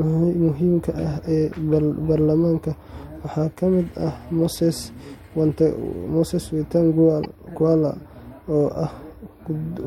muhiimka ah ee baarlamaanka waxaa ka mid ah Moses Wetang’ula oo ah